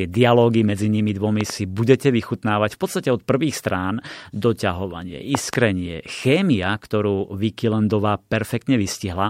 Tie dialógy medzi nimi dvomi si budete vychutnávať v podstate od prvých strán doťahovanie, iskrenie, chémia, ktorú Vicky Landová perfektne vystihla.